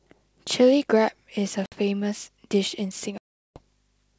Chilli Crab is a famous dish in Singapore